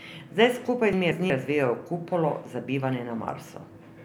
Zdaj skupaj z njimi razvijajo kupolo za bivanje na Marsu.